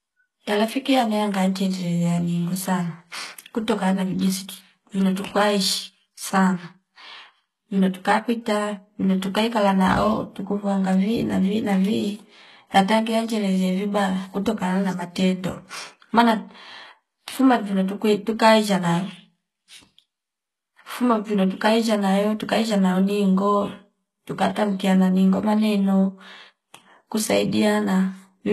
Yalafiki yameanga cheche yani kusang kutokana na jinsi tu vino tukaishi sana vino tukapita vino tukaikala nao tuku vwanga vi na vi na vi tatange achelenje vibaya kutokana na matendo maana fuma vino tukui tukaizshala fuma vino tukazsha nayo tukazsha nayo ningo tukatamkiana ningo maneno kusaididana